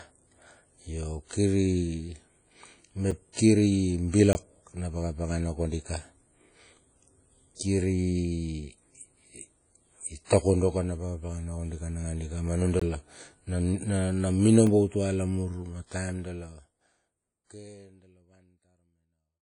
Yo kiri mep kiri bilak na pakapakana kodika. Kiri, i takodo ka na pakapakana kodika nagadika manudala na na na mino bo utualamur ma taem dala ke dala vantar mena